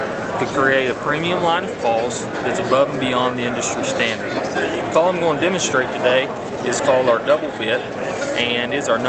to create a premium line of calls that's above and beyond the industry standard. The call I'm going to demonstrate today is called our double bit and is our